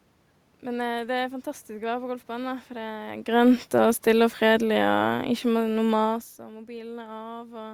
Men det er fantastisk å være på golfbanen, da, for det er grønt og stille og fredelig og ikke ma noe mas, og mobilen er av, og...